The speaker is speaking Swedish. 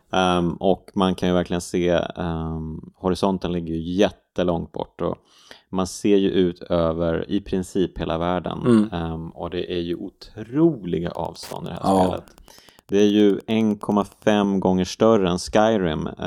Ähm, och man kan ju verkligen se, ähm, horisonten ligger ju jättelångt bort och man ser ju ut över i princip hela världen mm. ähm, och det är ju otroliga avstånd i det här ja. spelet. Det är ju 1,5 gånger större än Skyrim